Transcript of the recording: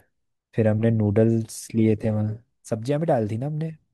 फिर हमने नूडल्स लिए थे वहाँ सब्जियां भी डाल थी ना हमने